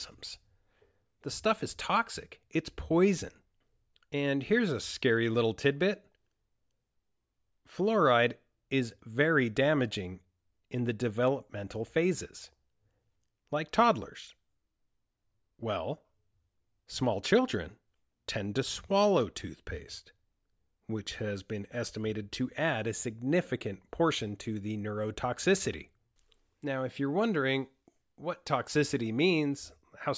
The stuff is toxic, it's poison. And here's a scary little tidbit fluoride is very damaging in the developmental phases, like toddlers. Well, small children tend to swallow toothpaste, which has been estimated to add a significant portion to the neurotoxicity. Now, if you're wondering what toxicity means, how